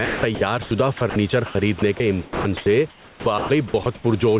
میں تیار شدہ فرنیچر خریدنے کے امکان سے واقعی بہت پرجوش